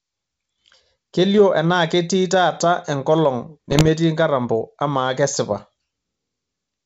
kelioo enaa ketii taata engolong' nemetii nkatampo amaa kesipa